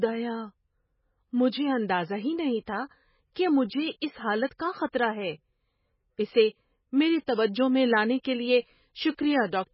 خدایا! مجھے اندازہ ہی نہیں تھا کہ مجھے اس حالت کا خطرہ ہے۔ اسے میری توجہ میں لانے کے لیے شکریہ، ڈاکٹر۔